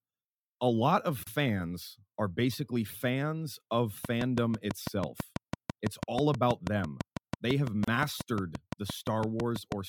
A lot of fans are basically fans of fandom itself. It's all about them. They have mastered the Star Wars or